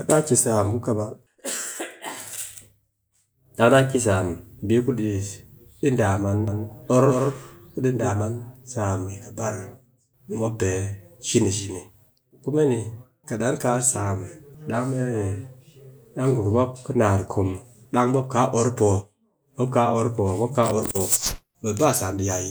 daa ki sam ku kɨbar? Ang daa ki sam, bii ku di dam an, or ku di dam an sam yi kɨbar ni mop pe shini shini, ku kume ni, kat an kaa sam, dang mee, dang gurum mop ki dak kom, dang mop kaa or poo, mop kaa or poo, mop kaa or poo? E ba sam di ya yit